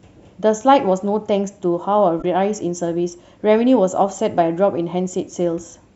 the slide was no thanks to how a in service revenue was offset by a drop in handset sales